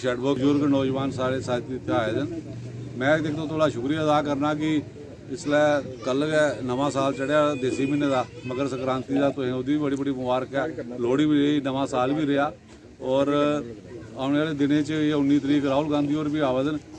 ਐਡਵੋਕ ਜੁਰਗ ਨੌਜਵਾਨ ਸਾਰੇ ਸਾਥੀ ਇੱਥੇ ਆਏ ਜਨ ਮੈਂ ਇੱਕ ਤੋਂ ਥੋੜਾ ਸ਼ੁਕਰੀਆ ਅਦਾ ਕਰਨਾ ਕਿ ਇਸਲੇ ਕੱਲ ਨਵਾਂ ਸਾਲ ਚੜਿਆ ਦੇਸੀ ਮਹੀਨੇ ਦਾ ਮਗਰ ਸੰਕ੍ਰਾਂਤੀ ਦਾ ਤੁਸੀਂ ਉਹਦੀ ਵੀ ਬੜੀ ਬੜੀ ਮੁਬਾਰਕ ਹੈ ਲੋਹੜੀ ਵੀ ਰਹੀ ਨਵਾਂ ਸਾਲ ਵੀ ਰਿਹਾ ਔਰ ਆਉਣ ਵਾਲੇ ਦਿਨੇ 'ਚ ਇਹ 19 ਤਰੀਕ ਰਾਹੁਲ ਗਾਂਧੀ ਹੋਰ ਵੀ ਆਵਾਜ਼ਨ